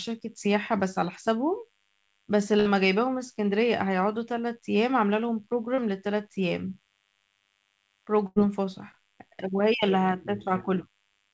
شركه سياحه بس على حسابهم بس لما جايباهم اسكندريه هيقعدوا ثلاث ايام عامله لهم بروجرام للثلاث ايام بروجرام فسح وهي اللي هتدفع كله